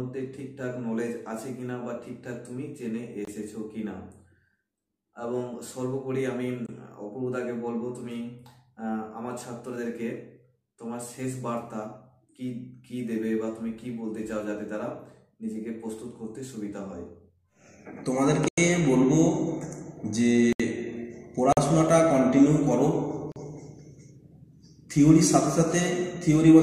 মধ্যে ঠিকঠাক নলেজ আছে কিনা বা ঠিকঠাক তুমি জেনে এসেছো না এবং সর্বোপরি আমি অপূর্বদাকে বলবো তুমি আমার ছাত্রদেরকে তোমার শেষ বার্তা কি কি দেবে বা তুমি কি বলতে চাও যাতে তারা নিজেকে প্রস্তুত করতে সুবিধা হয় তোমাদেরকে বলবো যে পড়াশোনাটা কন্টিনিউ করো থিওরির সাথে সাথে থিওরি